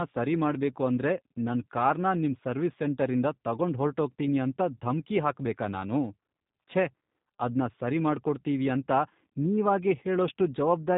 ಸರಿಮಾಡ್ಬೇಕು ಅಂದ್ರೆ ನನ್ ಕಾರ್ನ ನಿಮ್ ಸರ್ವಿಸ್ ಸೆಂಟರಿಂದ ತಗೊಂಡ್ಹೊರ್ಟೋಗ್ತೀನಿ ಅಂತ ಧಮಕಿ ಹಾಕ್ಬೇಕಾ ನಾನು? ಛೇ, ಅದ್ನ ಸರಿ ಮಾಡ್ಕೊಡ್ತೀವಿ ಅಂತ ನೀವಾಗೇ ಹೇಳೋಷ್ಟೂ ಜವಾಬ್ದಾರಿ